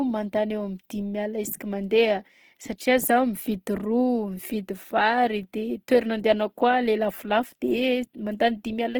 mandany eo am'dimy alina isaka mandeha satria zaho mividy ro, mividy vary, de toerana andehanako koa a le lafolafo de mandany dimy alina